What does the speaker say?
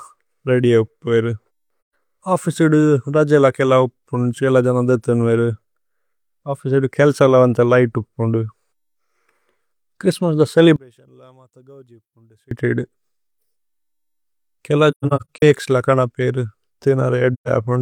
Ready ആപ്പുന് വേരു office ഇദു രജേല। കേല ഉപ്പുന് സേകേല ജന ദേതന് വേരു। ഓഫ്ഫിചേ ഇദു കേല്സല വന്തേ ലിഘ്ത് ഉപ്പുന്। ദു ഛ്ഹ്രിസ്ത്മസ് ദ ചേലേബ്രതിഓന് ല മത്ത। ഗൌജി ഉപ്പുന്ദു സിതിദു കേല ജന കേക്സ്। ലകന പേഇരു തേനരേ ആപ്പുന്